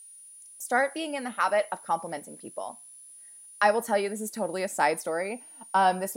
Start being in the habit of complimenting people. I will tell you, this is totally a side story. Um, this